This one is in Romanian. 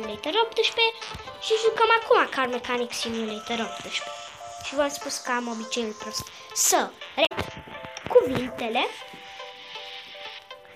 Simulator 18 și jucăm acum Car Mechanic Simulator 18. Și v-am spus că am obiceiul prost. Să cuvintele.